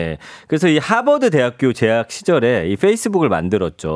예. 그래서 이 하버드 대학교 재학 시절에 이 페이스북을 만들었죠.